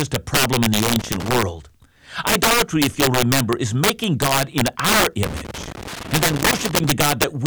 just a problem in the ancient world. Idolatry, if you'll remember, is making God in our image and then worshiping the God that